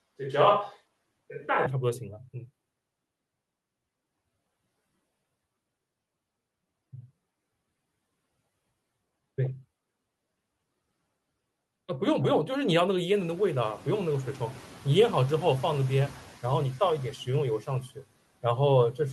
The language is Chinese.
对，只要大小差不多行了。嗯，对。啊不用不用，就是你要那个腌的那味道啊，不用那个水冲。你腌好之后放那边，然后你倒一点食用油上去，然后这时